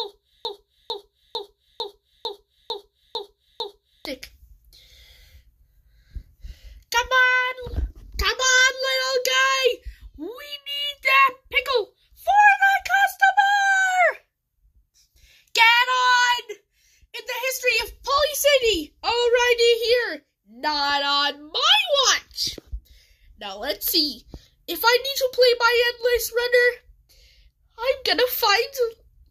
stick. Come on! Come on, little guy! We need that pickle for the customer! Get on! In the history of Poly City, alrighty here, not now let's see. If I need to play my Endless Runner, I'm gonna find